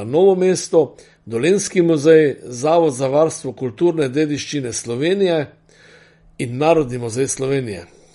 Novo mesto, Dolenjski muzej, Zavod za varstvo kulturne dediščine Slovenije in Narodni muzej Slovenije.